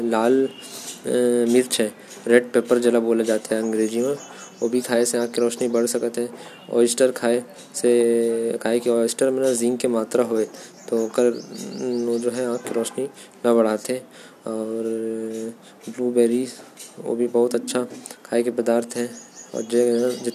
तेज होथे।